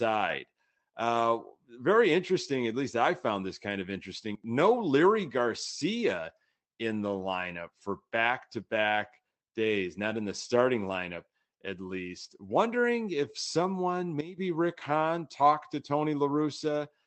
side. Uh, very interesting, at least I found this kind of interesting. No Leury Garcia in the lineup for back to back days, not in the starting lineup at least. Wondering if someone, maybe Rick Hahn, talked to Tony LaRussa